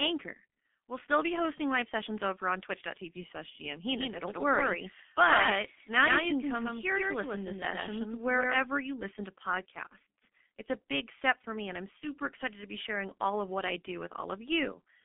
Anchor. We'll still be hosting live sessions over on twitch.tv slash GMHina, so don't worry. But now you can come here to listen to sessions wherever you listen to podcasts. It's a big step for me, and I'm super excited to be sharing all of what I do with all of you.